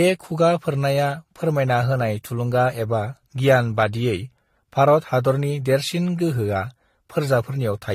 खुगा फोरनाया फोरमायना होनाय थुलुंगा एबा गियान बादियै भारत हादरनि देरसिन गोहोया फोरजाफोरनियाव